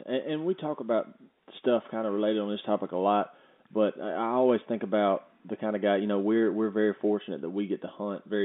And, and we talk about stuff kind of related on this topic a lot, but I always think about the kind of guy you know we're we're very fortunate that we get to hunt very